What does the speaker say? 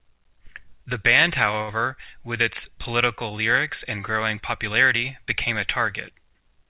The band, however, with its political lyrics and growing popularity, became a target.